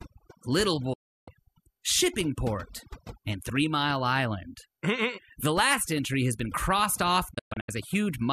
Little Boy, Shippingport, and Three Mile Island. the last entry has been crossed off, though, and has a huge